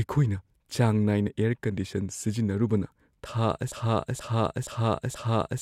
ꯑꯩꯈꯣꯏꯅ ꯆꯥꯡ ꯅꯥꯏꯅ ꯑꯦꯌꯔ-ꯀꯟꯗꯤꯁꯟ ꯁꯤꯖꯤꯟꯅꯔꯨꯕꯅ, ꯊꯥ